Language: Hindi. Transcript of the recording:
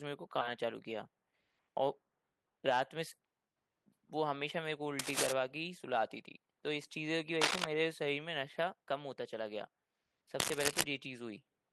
मेरे को पिलाना चालू किया और रात में स- वो हमेशा मेरे को उल्टी करवा के ही सुलाती थी तो इस चीज की वजह से मेरे शरीर में नशा कम होता चला गया सबसे पहले तो ये चीज हुई